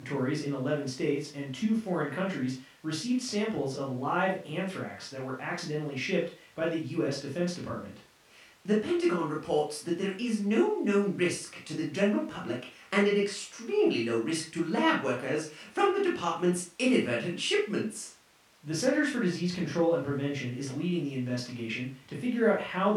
laboratories in 11 states and two foreign countries received samples of live anthrax that were accidentally shipped by the U.S. Defense Department. The Pentagon reports that there is no known risk to the general public and an extremely low risk to lab workers from the department's inadvertent shipments. The Centers for Disease Control and Prevention is leading the investigation to figure out how the